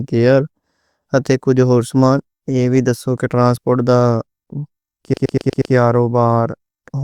گیئر تے کجھ ہور سمارٹ۔ ایہ وی دسو کہ ٹرانسپورٹ دا بندوبست